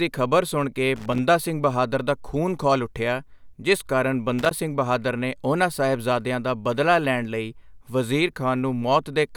ਦੀ ਖਬਰ ਸੁਣ ਕੇ ਬੰਦਾ ਸਿੰਘ ਬਹਾਦਰ ਦਾ ਖੂਨ ਖੌਲ ਉੱਠਿਆ ਜਿਸ ਕਾਰਨ ਬੰਦਾ ਸਿੰਘ ਬਹਾਦਰ ਨੇ ਉਹਨਾਂ ਸਾਹਿਬਜ਼ਾਦਿਆਂ ਦਾ ਬਦਲਾ ਲੈਣ ਲਈ ਵਜ਼ੀਰ ਖ਼ਾਂ ਨੂੰ ਮੌਤ ਦੇ